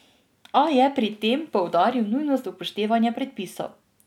A je pri tem poudaril nujnost upoštevanja predpisov.